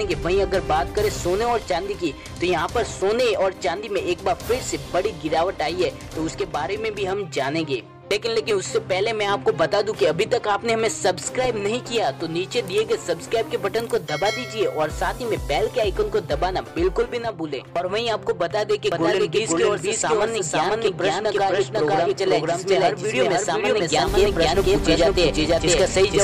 जानेंगे वहीं अगर बात करें सोने और चांदी की तो यहाँ पर सोने और चांदी में एक बार फिर से बड़ी गिरावट आई है तो उसके बारे में भी हम जानेंगे लेकिन लेकिन उससे पहले मैं आपको बता दूं कि अभी तक आपने हमें सब्सक्राइब नहीं किया तो नीचे दिए गए सब्सक्राइब के बटन को दबा दीजिए और साथ ही में बेल के आइकन को दबाना बिल्कुल भी ना भूले और वही आपको बता दे की गोल्डन बीस की ओर ऐसी सामान्य ज्ञान के प्रश्न का एक प्रोग्राम चला है जिसमे हर वीडियो में सामान्य ज्ञान के प्रश्न पूछे जाते हैं जिसका सही